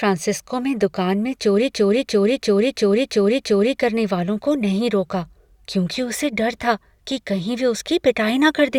Francisco में दुकान में चोरी करने वालों को नहीं रोका क्योंकि उसे डर था कि कहीं वे उसकी पिटाई न कर